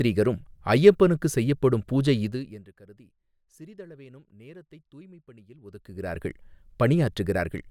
யாத்ரீகரும், ஐயப்பனுக்கு செய்யப்படும் பூஜை இது என்று கருதி, சிறிதளவேனும் நேரத்தைத் தூய்மைப்பணியில் ஒதுக்குகிறார்கள், பணியாற்றுகிறார்கள்,